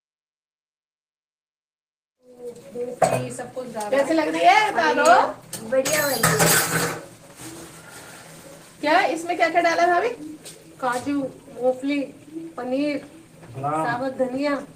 है बाबू अब बोलो इसमें काजू मूंगफली सब कुछ डालो कैसे लग रही है बता दो बढ़िया बन रही क्या इसमें क्या क्या डाला भाभी काजू मूंगफली पनीर हाँ। साबुत धनिया